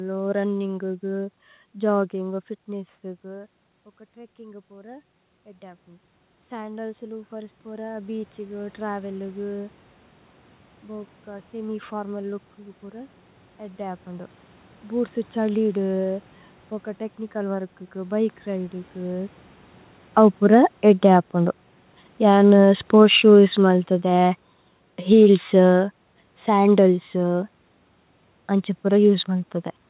running ഗു, jogging, fitness ഗു, ബുക ട്രേകിംഗ പോര ഏഡ़ാപന്ഡു, സാന്ഡല ലൂഫര പോര ബീച ഗു, ട്രാവല ഗു, ബുക സേമീ ഫാര്മല ലൂക പോര ഏഡ़ാപന്ഡു, സാന്ഡല ലൂഫര പോര ഏഡ़ാപന്ഡു,